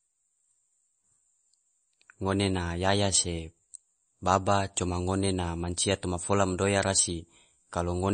ngone na yaya se baba coma ngone na mansia toma fola madoya rasi, kalo ngone